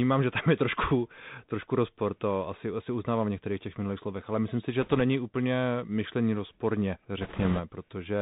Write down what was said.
že tam je trošku, trošku rozpor, to asi, asi uznávám v některých těch minulých slovech, ale myslím si, že to není úplně myšlení rozporně, řekněme, protože